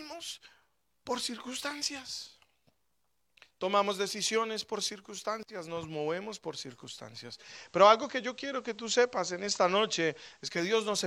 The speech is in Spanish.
vivimos por circunstancias. Tomamos decisiones por circunstancias, nos movemos por circunstancias. Pero algo que yo quiero que tú sepas en esta noche es que Dios no se